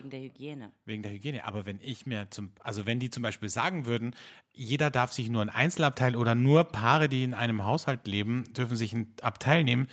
wegen der Hygiene. Wegen der Hygiene. Aber wenn ich mir zum, also wenn die zum Beispiel sagen würden, jeder darf sich nur ein Einzelabteil oder nur Paare, die in einem Haushalt leben, dürfen sich ein Abteil nehmen,